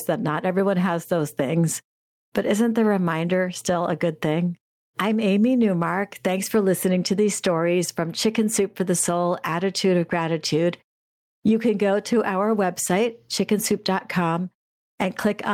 that not everyone has those things. But isn't the reminder still a good thing? I'm Amy Newmark. Thanks for listening to these stories from Chicken Soup for the Soul Attitude of Gratitude. You can go to our website, chickensoup.com, and click on